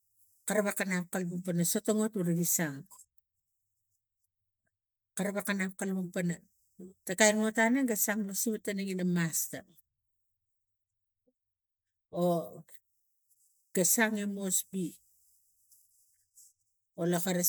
karava kanak kalapang sotongot urege san karava kanak pana ta kain wota eneng ga song la siva tane e eneng ina masta ga sang lo mosbe lo lakara